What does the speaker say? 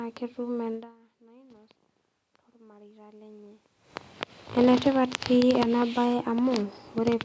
ketum endaa nainosh tolmareita lenye. Enetipat sii ena bae amu ore